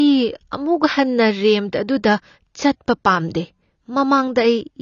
ꯑꯩ ꯑꯃꯨꯛ ꯍꯟꯅ ꯔꯦꯝꯞ ꯑꯗꯨꯗ ꯆꯠꯄ ꯄꯥꯝꯗꯦ꯫ ꯃꯃꯥꯡꯗ ꯑꯩ